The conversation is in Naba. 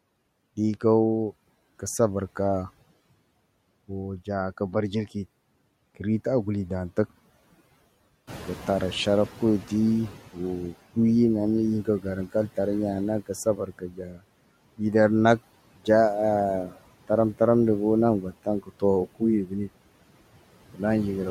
Ɗi kew ke sabar ka oo ja ke barjel ki kri tag guli da̰ tag. O tare ʃalef koo dii, o kuɲi nane ḭ ke garaŋ kar ya̰ nake sabar ke ja. Ɓi dal nak ja aa, taram taram de o na ŋgo taŋ ge tɔ kuyo biniti. Olanji